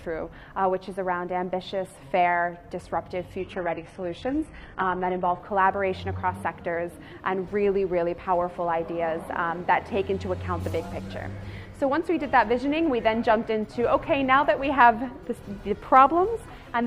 uh, which is around ambitious, fair, disruptive, future-ready solutions um, that involve collaboration across sectors and really, really powerful ideas um, that take into account the big picture? So once we did that visioning, we then jumped into, okay, now that we have this, the problems and